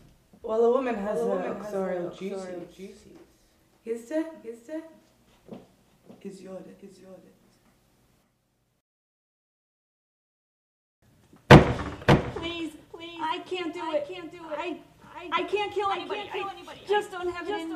Well, a woman has her uh, uxorial duties. His debt is your debt. Please, I can't do it. I, I can't kill anybody. I just